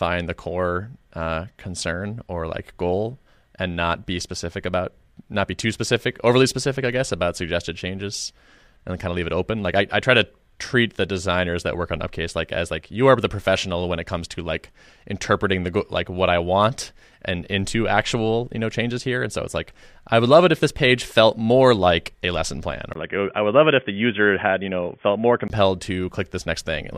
the core uh, concern or like goal and not be specific about not be too specific overly specific i guess about suggested changes and kind of leave it open like i, I try to treat the designers that work on upcase like as like you are the professional when it comes to like interpreting the like what i want and into actual you know changes here and so it's like i would love it if this page felt more like a lesson plan or like i would love it if the user had you know felt more compelled to click this next thing and